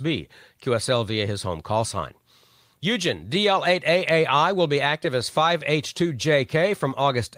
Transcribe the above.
QSL via his home call sign. Eugen DL8AAI will be active as 5H2JK from August